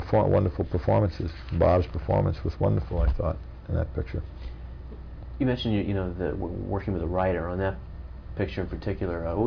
perform wonderful performances. Bob's performance was wonderful, I thought, in that picture. You mentioned you, you know the, working with a writer on that picture in particular. Uh, what